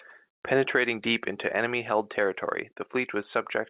Penetrating deep into enemy-held territory, the fleet was subjected